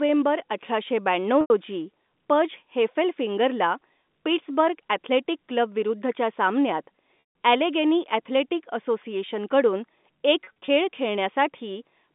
November अठराशे ब्याण्णऊ रोजी, पज हेफेलफिंगरला, पिट्सबर्ग अॅथलेटिक क्लब विरुद्धच्या सामन्यात अॅलेगेनी अॅथलेटिक असोसिएशनकडून एक खेळ खेळण्यासाठी